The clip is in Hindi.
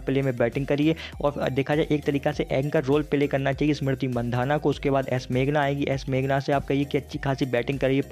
प्ले में बैटिंग करिए और देखा जाए एक तरीका से एंकर रोल प्ले करना चाहिए स्मृति मंधाना को उसके बाद एस मेघना आएगी एस मेघना से आप कहिए कि अच्छी खासी बैटिंग करिए